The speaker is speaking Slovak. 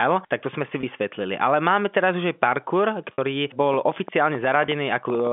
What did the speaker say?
tak to sme si vysvetlili. Ale máme teraz už aj parkour, ktorý bol oficiálne zaradený ako,